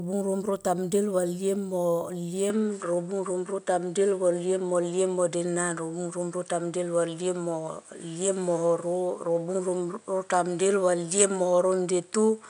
horom ndetu, robung romro tam ndel va roliem mo liem, robung romro tam ndle va roliem mo liem mo denan, robung romro tam ndle va liem mo horom ndetu,